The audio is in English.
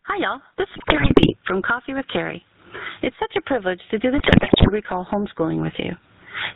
Hi, y'all. This is Carrie Deep from Coffee with Carrie. It's such a privilege to do this adventure we call homeschooling with you.